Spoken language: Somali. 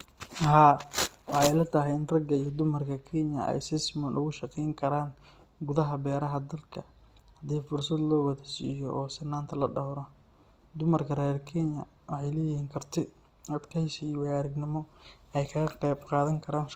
Haa, waxay ila tahay in ragga iyo dumarka Kenya ay si siman uga shaqeyn karaan gudaha beeraha dalka haddii fursad loo wada siiyo oo sinnaanta la dhowro. Dumarka reer Kenya waxay leeyihiin karti, adkaysi, iyo waayo-aragnimo ay kaga qeyb qaadan karaan